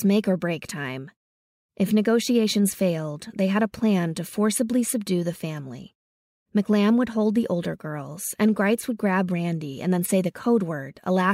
make or break time. If negotiations failed, they had a plan to forcibly subdue the family. McLamb would hold the older girls, and Gritz would grab Randy and then say the code word,